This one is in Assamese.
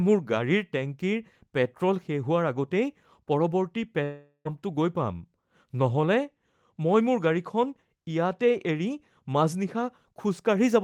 মোৰ গাড়ীৰ টেংকিৰ পেট্ৰ’ল শেষ হোৱাৰ আগতেই পৰৱৰ্তী পাম্পটো গৈ পাম। নহ'লে মই মোৰ গাড়ীখন ইয়াতেই এৰি, মাজনিশা খোজ কাঢ়ি ঘৰলৈ